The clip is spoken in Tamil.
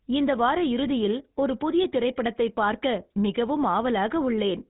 இந்த வார இறுதியில் ஒரு புதிய திரைப்படத்தைப் பார்க்க மிகவும் ஆவலாக உள்ளேன்!